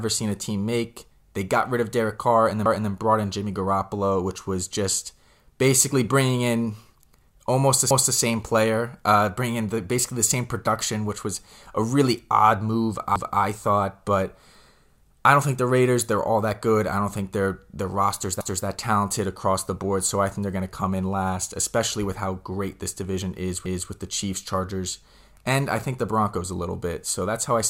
seen a team make. They got rid of Derek Carr and then brought in Jimmy Garoppolo, which was just basically bringing in almost the same player, uh, bringing the basically the same production, which was a really odd move, I thought. But I don't think the Raiders they're all that good. I don't think their their roster's that talented across the board. So I think they're going to come in last, especially with how great this division is with the Chiefs, Chargers, and I think the Broncos a little bit. So that's how I